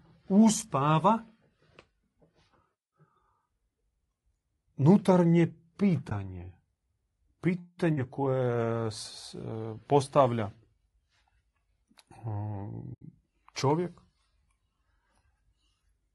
uspava nutarnje pitanje. Pitanje koje postavlja Ehm, čovjek